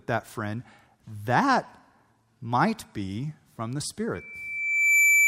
that friend, that might be from the Spirit.